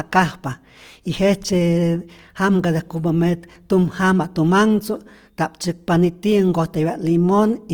jakajpa y jejtzye jamkätäjkupä metz tum jama, tumanh tzu', nta'p tzyäkpa nitiyä, nkojtapya't limon y